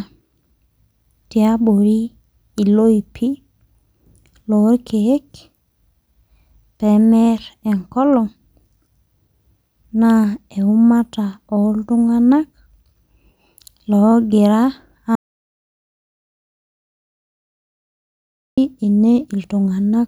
tiabori iloipi lorkeek pemerr enkolong naa eumata oltung'anak loogira ene iltung'anak